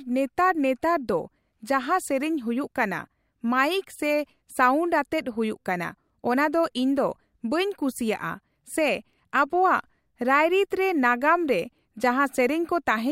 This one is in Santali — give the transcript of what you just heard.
ᱱᱮᱛᱟᱨ ᱱᱮᱛᱟᱨ ᱫᱚ ᱡᱟᱦᱟᱸ ᱥᱮᱨᱮᱧ ᱦᱩᱭᱩᱜ ᱠᱟᱱᱟ, ᱢᱟᱹᱭᱤᱠ ᱥᱮ ᱥᱟᱣᱩᱱᱰ ᱟᱛᱮᱜ ᱦᱩᱭᱩᱜ ᱠᱟᱱᱟ ᱚᱱᱟ ᱫᱚ ᱤᱧ ᱫᱚ ᱵᱟᱹᱧ ᱠᱩᱥᱤᱣᱟᱜᱼᱟ ᱾ᱥᱮ ᱟᱵᱚᱣᱟᱜ ᱨᱟᱹᱨᱤᱛ ᱨᱮ ᱱᱟᱜᱟᱢ ᱨᱮ ᱡᱟᱦᱟ ᱥᱮᱨᱮᱧ ᱠᱚ ᱛᱟᱦᱮᱸ